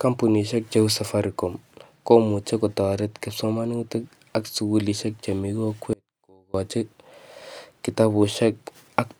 Kampunishek cheu safaricom komuche kotoret kipsomanutik ak sukulishek che mii kokwet kokochi kitabusiek ak